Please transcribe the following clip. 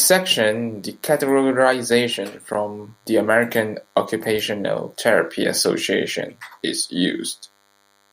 section, the categorization from the American Occupational Therapy Association is used.